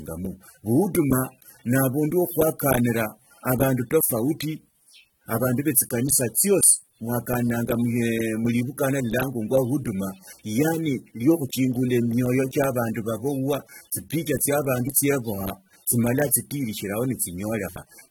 na abandu wo khuakanira abandu tofauti abandu be tsikanisa tsiosi ebukananga mlibukana lilangwangwa huduma yaani yakhuchingula emioyo chia abandu baboywa tsipicha tsiabandu tsiebukha tsimala tsititishiluha netsi nyolakho